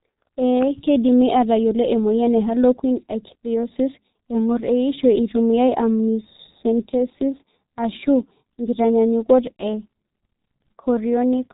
Ee, keidimi atayiolo emoyian e harlequin ichthyosis engor eishoi eitumiyae amniocentesis ashu nkitanyanyukot e chorionic